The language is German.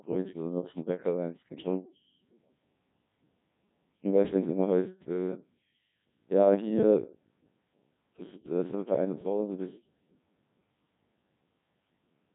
Brötchen oder sowas vom Bäcker rein, das geht schon. Nur weißt, wenn es immer heißt, äh, ja, hier, dass, dass du halt bei einer zu Hause bist,